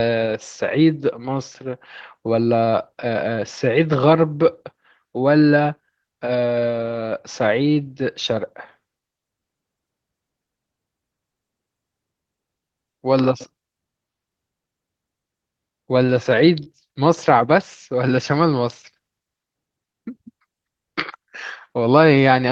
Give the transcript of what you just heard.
الصعيد مصر ولا آه، آه، الصعيد غرب ولا آه، صعيد شرق ولا ولا صعيد مصر عبس ولا شمال مصر؟ والله يعني